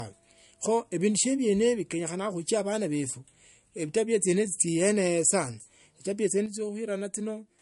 tawe kho ebindu shinga biene iyo yenye khana khuichama abane befu echitabia chiene chieneye sana. echitabia chio khuirana echitabia